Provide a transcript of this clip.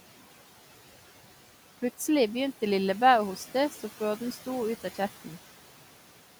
Plutselig begynte Lillebæ å hoste så fråden stod ut av kjeften.